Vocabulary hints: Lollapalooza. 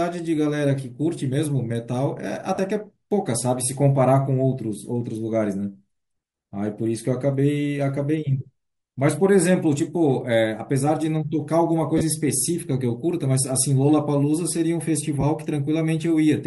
de galera que curte mesmo metal é até que é pouca, sabe? Se comparar com outros outros lugares, né? Aí por isso que eu acabei acabei indo. Mas, por exemplo, tipo, é, apesar de não tocar alguma coisa específica que eu curta, mas assim, Lollapalooza seria um festival que tranquilamente eu ia.